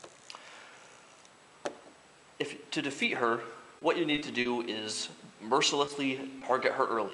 if to defeat her, what you need to do is mercilessly target her early.